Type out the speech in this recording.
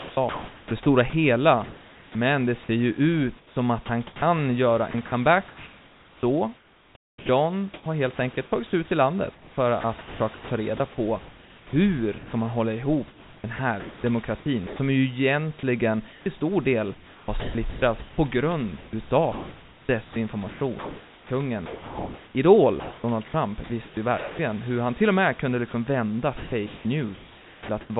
USA, på det stora hela. Men det ser ju ut som att han kan göra en comeback, så John har helt enkelt tagits ut i landet för att försöka ta reda på hur ska man hålla ihop den här demokratin, som ju egentligen till stor del har splittrats på grund utav desinformation. Kungen av Idol, Donald Trump, visste ju verkligen hur han till och med kunde liksom vända fake news till att